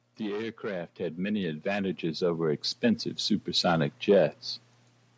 The aircraft had many advantages over expensive supersonic jets.